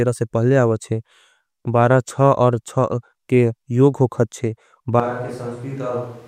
तेरा से पहले आवच्छे बारा छव। और छव के योग होखत छे बारा के संस्क्र तर